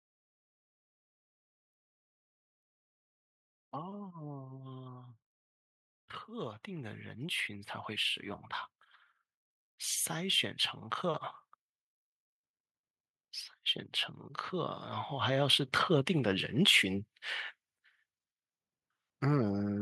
哦，特定的人群才会使用它，筛选乘客，选乘客，然后还要是特定的人群，嗯，